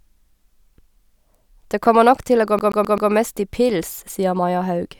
- Det kommer nok til å gå mest i pils, sier Maja Haug.